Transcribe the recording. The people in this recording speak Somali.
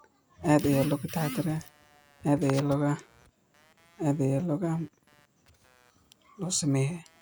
iyo dalal badan oo Afrikaan ah. Waa geed leh caleemo tufaax u eg oo cagaaran oo dhalaalaya, waxaana